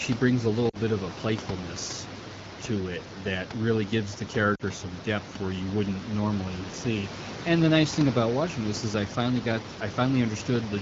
she brings a little bit of a playfulness to it that really gives the character some depth where you wouldn't normally see. And the nice thing about watching this is I finally got I finally understood the